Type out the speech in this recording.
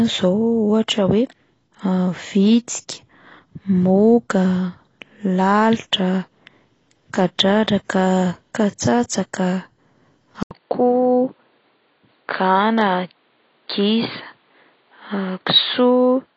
izao ohatra hoe: vitsika, moka, lalitra, kadradraka, katsatsaka, akoho, gana, gisa, kisoa,